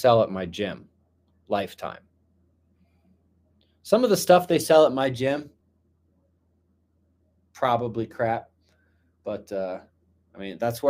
sell at my gym, Lifetime. Some of the stuff they sell at my gym, probably crap, but uh, I mean, that's where